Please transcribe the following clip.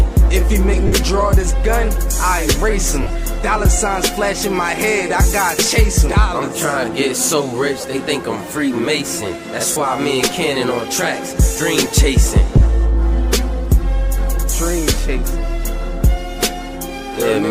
If he make me draw this gun, I erase him. Dollar signs flash in my head, I gotta chase them. I'm trying to get so rich, they think I'm Freemason. That's why me and Cannon on tracks, dream chasing. Dream chasing. Yeah,